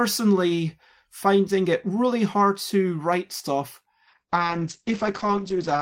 personally finding it really hard to write stuff. And if I can't do